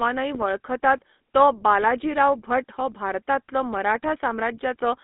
नांवानय वळखतात तो बालाजीराव भट हो भारतांतलो मराठा साम्राज्याचो